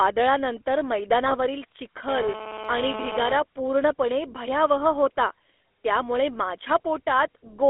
वादळानंतर मैदानावरील चिखल आणि ढिगारा पूर्णपणे भयावह होता, त्यामुळे माझ्या पोटात